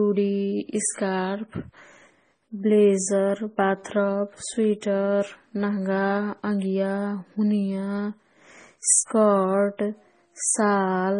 hoodie, scarf, blazer, bathrobe, sweater, नहंगा, अंगीया, हुनियाँ, स्कर्ट, साल,